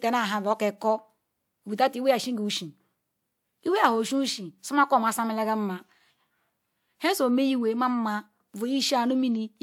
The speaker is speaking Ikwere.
ishal nu mini